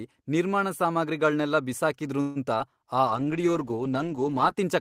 ನಿರ್ಮಾಣ ಸಾಮಗ್ರಿಗಳ್ನೆಲ್ಲ ಬಿಸಾಕಿದ್ರೂಂತ ಆ ಅಂಗ್ಡಿಯೋರ್ಗೂ ನಂಗೂ ಮಾತಿನ್